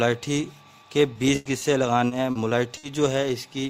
मुलायठी के बीस गिस्से लगाने हैं मुलायठी जो है इसकी